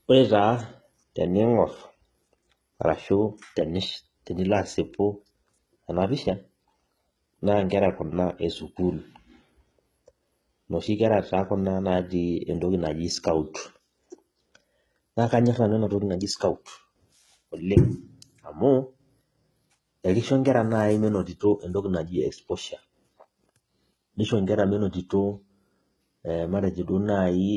Ore taa teneing'or ashuu tenilo asipu ena pisha naa ingera kuna e school naatii enoshitoki naji scout naa kanyor nanu ena toki naji scout amu ekisho ingera menotito naaji entoki naji exposure naisho ingera menotito